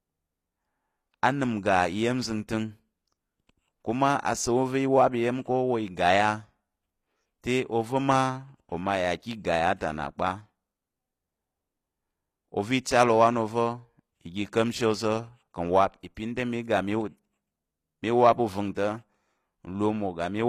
a nəm ngga iya̱m zəngta̱ng kuma asa̱l- awu va̱ mi wap iya̱m ko wap igaya. te ova̱ mma oma yà ká̱ ìgaya ta kpa oza̱ ichal owan oza̱ iga i ka̱mshi oza ipipin mi wap uva̱ ta̱, nlomwo mi ga mi